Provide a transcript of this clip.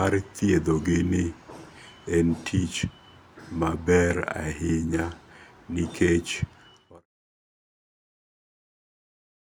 mar thiethogini en tich maber ahinya nikech oreso ngi'ma gwengi